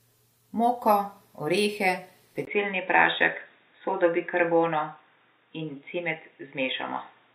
Moko, orehe, pecilni prašek, sodo bikarbono in cimet zmešamo.